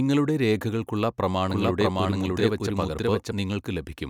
നിങ്ങളുടെ രേഖകൾക്കുള്ള പ്രമാണങ്ങളുടെ ഒരു മുദ്ര വച്ച പകർപ്പ് നിങ്ങൾക്ക് ലഭിക്കും.